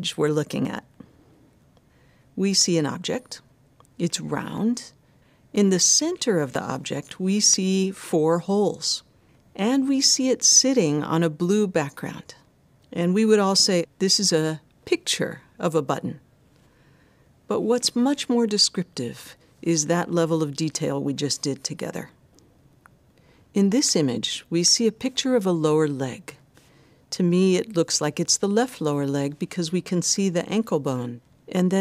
we're looking at? We see an object. It's round. In the center of the object, we see four holes. And we see it sitting on a blue background. And we would all say, this is a picture of a button. But what's much more descriptive is that level of detail we just did together. In this image, we see a picture of a lower leg. To me, it looks like it's the left lower leg because we can see the ankle bone. And